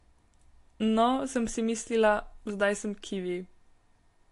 No, sem si mislila, zdaj sem kivi.